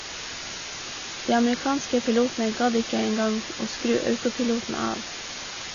De amerikanske pilotene gadd ikke en gang å skru autopiloten av.